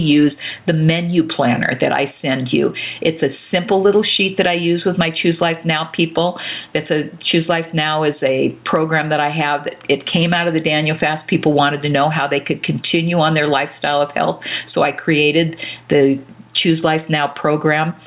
use the menu planner that I send you. It's a simple little sheet that I use with my Choose Life Now people. It's a Choose Life Now is a program that I have that it came out of the Daniel Fast. People wanted to know how they could continue on their lifestyle of health, so I created the Choose Life Now program.